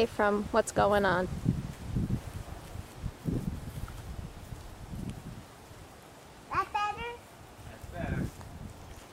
from what's going on. That better? That's better.